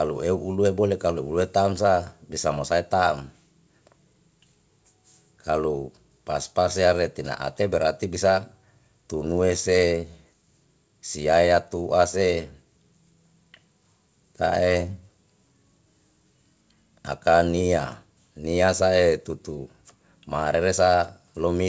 kalu eu ulue bole kalu ulue tam sa bisa mo sa taa'm kalu pas pas sea retina ate berati bisa tunue se siaya tu ase ta'e akania nia sae tutu mareresa lou